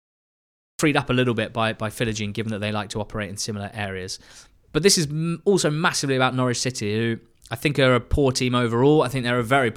freed up a little bit by, by Philogene, given that they like to operate in similar areas. But this is also massively about Norwich City, who I think are a poor team overall. I think they're a very